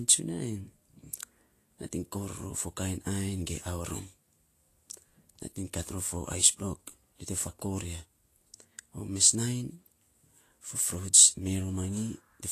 tsunia iny nating ka rou non fo nainy ainy ge aurom nating kat ror fo ais blok ai te fakour ya. Fo mes nainy fo frut mei romainyi